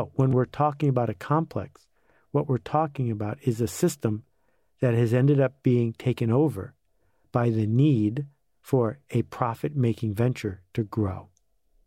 when we're talking about a complex, what we're talking about is a system that has ended up being taken over by the need for a profit making venture to grow.